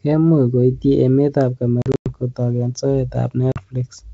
Kemuch koityi emet ab Cameroon kotok eng soet ab Netflix.